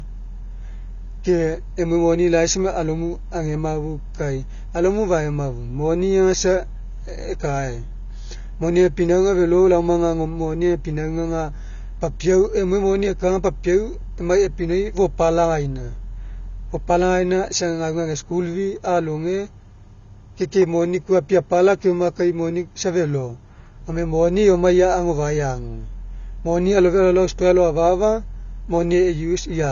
ke emuai moni lai sama alomu agemagu kai alomu faemafu, moni aga isa ekae. Moni ega pinauga felo laoma aga moni ega pinauga papiau emuai moni eka aga emai epinoi fopalagaina, fopalagaina isa gauga ega school fee aloge ke moni kua apie apala laoma kai moni isa felo. Gome monieoma ia agofa'ai ague. Moni aloafia alolao stoai alo afa'afa moni ega use ia